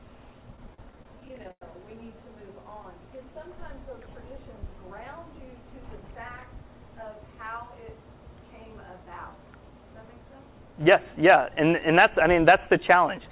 Yes, yeah, and and that's I mean that's the challenge.